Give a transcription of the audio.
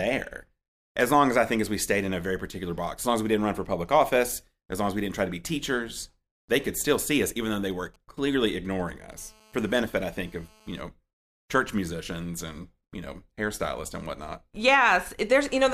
there. As long as I think as we stayed in a very particular box, as long as we didn't run for public office, as long as we didn't try to be teachers, they could still see us, even though they were clearly ignoring us for the benefit, I think, of you know, church musicians and you know hairstylist and whatnot yes there's you know